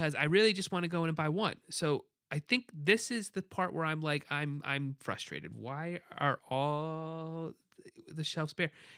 I really just want to go in and buy one so I think this is the part where I'm like I'm I'm frustrated why are all the shelves bare